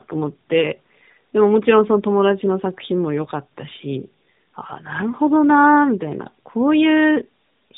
と思って、でももちろんその友達の作品も良かったし、あなるほどなーみたいな、こういう